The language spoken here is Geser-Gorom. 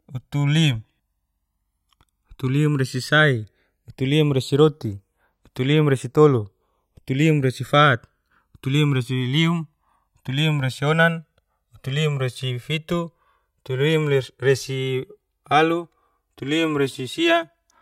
utulim, utulim resisai, utulim resiroti, ulutim resitolu, ulutim resifat, utulim resilim, utulim resi onan, utulim resifiti, utulim resialu, ulutim resisia,